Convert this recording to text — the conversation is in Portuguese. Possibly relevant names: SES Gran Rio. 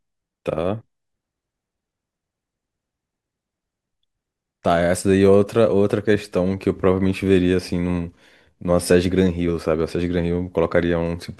tá. Tá, essa daí é outra, outra questão que eu provavelmente veria, assim, num, numa SES Gran Rio, sabe? A SES Gran Rio colocaria um tipo